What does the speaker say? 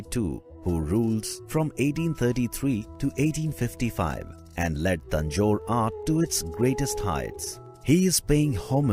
II, who rules from 1833 to 1855 and led Tanjore art to its greatest heights. He is paying homage